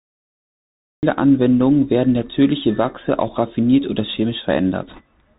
Anwendungen werden natürliche Wachse auch raffiniert oder chemisch verändert.